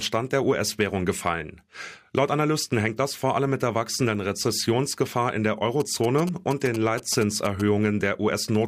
Stand der US-Währung gefallen. Laut Analysten hängt das vor allem mit der wachsenden Rezessionsgefahr in der Eurozone und den Leitzinserhöhungen der US-Notenbank